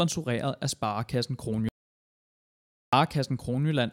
sponsoreret af Sparekassen Kronjylland. Sparekassen Kronjylland er